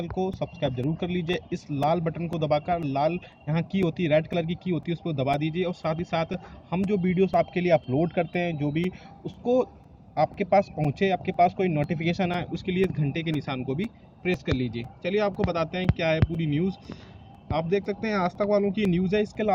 को सब्सक्राइब जरूर कर लीजिए इस लाल बटन को दबाकर लाल यहाँ की होती है रेड कलर की की होती है उसको दबा दीजिए और साथ ही साथ हम जो वीडियोस आपके लिए अपलोड करते हैं जो भी उसको आपके पास पहुँचे आपके पास कोई नोटिफिकेशन आए उसके लिए इस घंटे के निशान को भी प्रेस कर लीजिए चलिए आपको बताते हैं क्या है पूरी न्यूज़ आप देख सकते हैं आज तक वालों की न्यूज़ है इसके अलावा